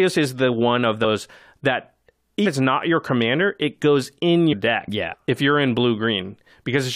is the one of those that even it's not your commander, it goes in your deck. Yeah, if you're in blue green because it's